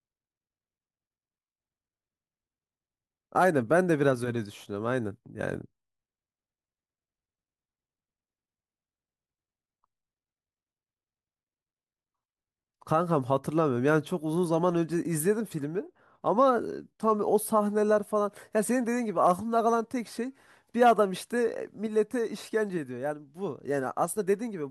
Aynen ben de biraz öyle düşünüyorum. Aynen yani. Kankam hatırlamıyorum. Yani çok uzun zaman önce izledim filmi. Ama e, tam o sahneler falan. Ya senin dediğin gibi aklımda kalan tek şey bir adam işte e, millete işkence ediyor. Yani bu. Yani aslında dediğin gibi